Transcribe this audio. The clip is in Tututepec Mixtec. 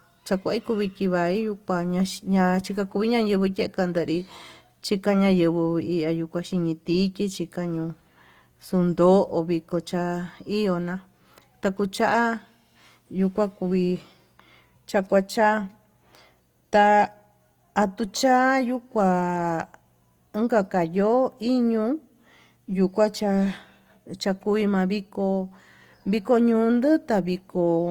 chakuai kuviki kuañi ñuu kua ña'a ña chikakuña yenguó, kuu yee kandari chikañayenguo hi iha yuu kua xhiniti chi chikañuu xundo'o uviko chaí iho na'a takucha yuu kua kuu vii chakuacha, ta'a atucha yuu kua unka kayo'o iño'o yuu kuacha chakui ma'a viko viko ñunda taviko